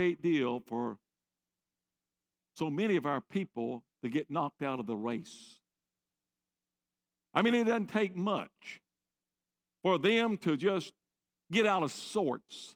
deal for so many of our people to get knocked out of the race. I mean, it doesn't take much for them to just get out of sorts